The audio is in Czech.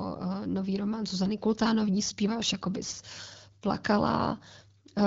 uh, nový román Zuzany Kultánovní, zpíváš, jako bys plakala.